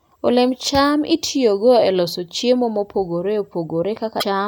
Olemb cham itiyogo e loso chiemo mopogore opogore kaka cham